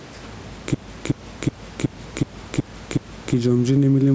Kichomchini